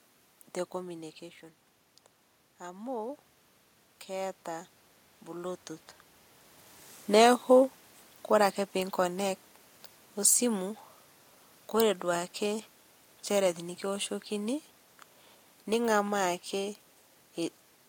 te communcation ammu keata bluetooth naaku kore ake pei connect o simu kore duake nchere tinikioshokini ningamaa ake